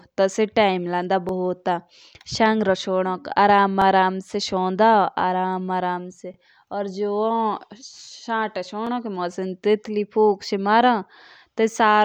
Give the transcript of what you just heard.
से टेटोक टाइम लगदा भुता संग्रो सोनोक। या फिर मैं मरून की मशीन पर काम कर रहा हूं। या फिर